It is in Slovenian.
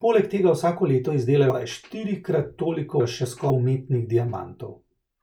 Poleg tega vsako leto izdelajo še skoraj štirikrat toliko umetnih diamantov.